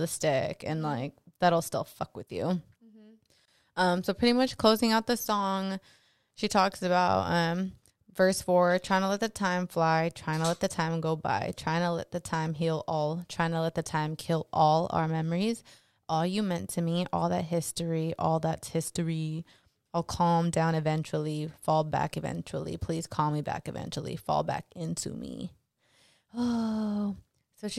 the stick and mm-hmm. like that'll still fuck with you. Um, so pretty much closing out the song, she talks about um, verse four, trying to let the time fly, trying to let the time go by, trying to let the time heal all, trying to let the time kill all our memories, all you meant to me, all that history, all that's history. I'll calm down eventually, fall back eventually. Please call me back eventually, fall back into me. Oh, so she's